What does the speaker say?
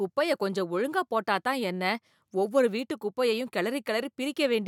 குப்பைய கொஞ்சம் ஒழுங்கா போட்டா தான் என்ன, ஒவ்வொரு வீட்டு குப்பையையும் கிளறி கிளறி பிரிக்க வேண்டி